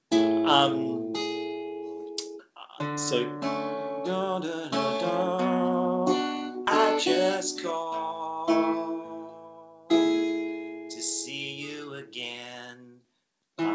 Um. So, da da da da, I just called to see you again.